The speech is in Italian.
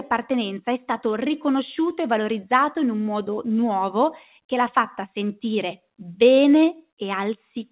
appartenenza è stato riconosciuto e valorizzato in un modo nuovo che l'ha fatta sentire bene e al